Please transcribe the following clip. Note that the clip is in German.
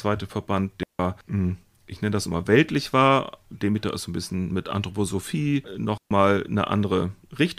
zweite Verband, der mh, hm, ich nenne das immer weltlich war. Demeter ist so ein bisschen mit Anthroposophie nochmal eine andere